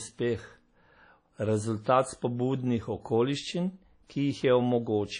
uspeh rezultat spodbudnih okoliščin, ki jih je omogočila